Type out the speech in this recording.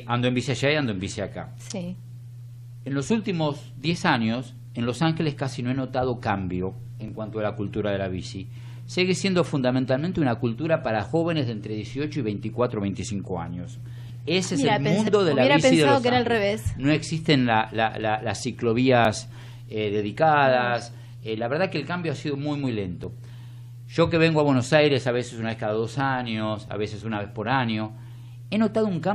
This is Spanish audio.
ando en bici allá y ando en bici acá. Sí. En los últimos 10 años, en Los Ángeles casi no he notado cambio en cuanto a la cultura de la bici. Sigue siendo fundamentalmente una cultura para jóvenes de entre 18 y 24 25 años ese es el mundo de la bici que era revés. No existen las ciclovías eh, dedicadas. Eh, la verdad que el cambio ha sido muy, muy lento. Yo que vengo a Buenos Aires a veces una vez cada dos años, a veces una vez por año, he notado un